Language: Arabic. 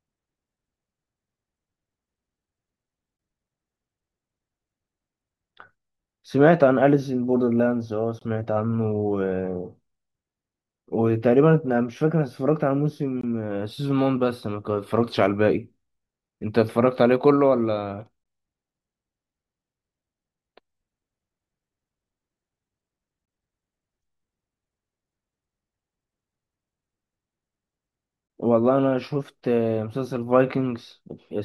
سمعت عن أليس إن بوردرلاندز اه سمعت عنه و... وتقريبا انا مش فاكر أنا اتفرجت على موسم سيزون 1 بس ما كان- اتفرجتش على الباقي انت اتفرجت عليه كله ولا والله انا شفت آه، مسلسل فايكنجز